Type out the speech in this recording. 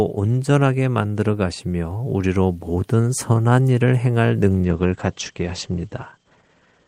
온전하게 만들어 가시며 우리로 모든 선한 일을 행할 능력을 갖추게 하십니다.